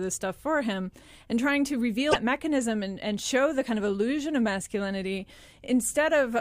this stuff for him. And trying to reveal that mechanism and, and show the kind of illusion of masculinity instead of